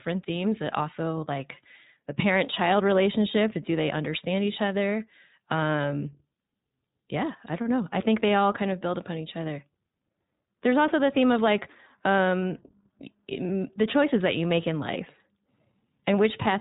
different themes. It also like the parent child relationship. Do they understand each other? Um, yeah, I don't know. I think they all kind of build upon each other. There's also the theme of like um, the choices that you make in life and which path